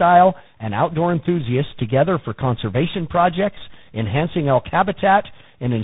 and outdoor enthusiasts together for conservation projects, enhancing elk habitat, and